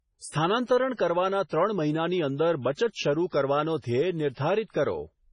સ્થાનંતરણ કરવાના ત્રણ મહિનાની અંદર બચત શરૂ કરવાનો ધ્યેય નિર્ધારિત કરો.